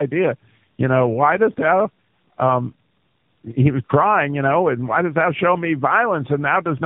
idea, you know, why dost thou, um, he was crying, you know, and why dost thou show me violence and thou dost